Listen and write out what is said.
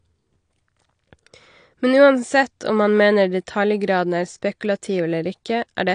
Men uansett om man mener detaljgraden er spekulativ eller ikke, er